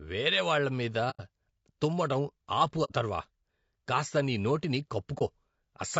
వేరేవాళ్ళ మీద తుమ్మడం ఆపు అథర్వ. కాస్త నీ నోటిని కప్పుకో.